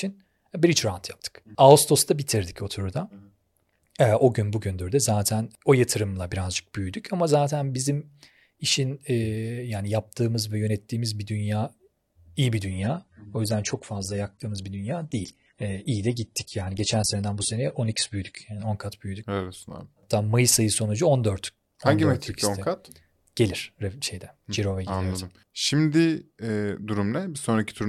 için bridge round yaptık. Ağustos'ta bitirdik o turda. Ee, o gün bugündür de zaten o yatırımla birazcık büyüdük ama zaten bizim işin e, yani yaptığımız ve yönettiğimiz bir dünya iyi bir dünya. O yüzden çok fazla yaktığımız bir dünya değil. E, iyi de gittik yani geçen seneden bu seneye 10x büyüdük. Yani 10 kat büyüdük. Evet abi. Hatta Mayıs ayı sonucu 14. Hangi metrikte 10 kat? Gelir şeyde. Ciro ve gidiyor. Anladım. Şimdi e, durum ne? Bir sonraki tur